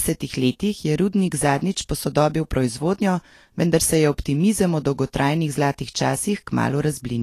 letih je rudnik zadnjič posodobil proizvodnjo, vendar se je optimizem o dolgotrajnih zlatih časih kmalu razblinil.